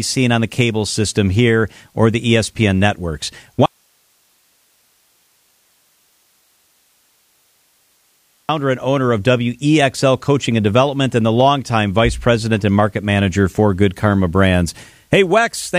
seen on the cable system here or the ESPN networks. Wanted founder and owner of WEXL Coaching and Development and the longtime vice president and market manager for Good Karma Brands. Hey, Wex, thank